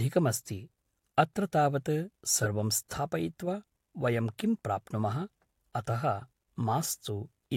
अधिकमस्ति अत्र तावत् सर्वम् स्थापयित्वा वयं किं प्राप्नुमः अतः मास्तु